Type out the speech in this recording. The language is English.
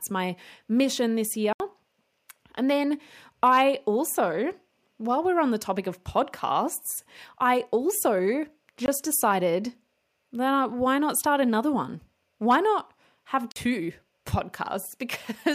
my mission this year. And then I also, while we're on the topic of podcasts, I also just decided that why not start another one? Why not have two podcasts? Because,